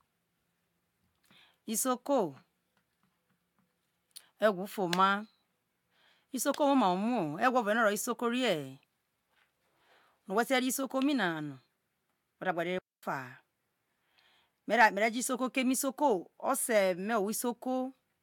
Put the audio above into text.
isoko egwo ufoma, isoko woma ho umo ho egwo o̱vo no owoho isoko orie he. No̱ whe̱ te̱ na isoko ming no whe re gbe ria mere je isoko keme oseme owho̱ isoko